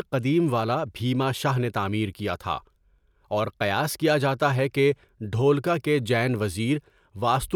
قدیم والا بھیما شاہ نے تعمیر کیا تھا اور قیاس کیا جاتا ہے کہ ڈھولکا کے جین وزیر